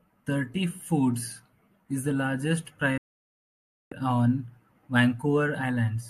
Thrifty Foods is the largest private on Vancouver Island.